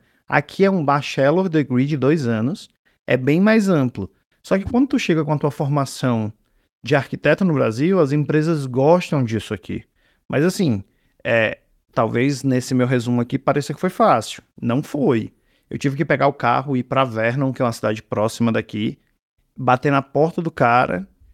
Aqui é um bachelor degree de dois anos, é bem mais amplo. Só que quando tu chega com a tua formação de arquiteto no Brasil, as empresas gostam disso aqui. Mas assim, é, talvez nesse meu resumo aqui pareça que foi fácil. Não foi. Eu tive que pegar o carro e ir para Vernon, que é uma cidade próxima daqui, bater na porta do cara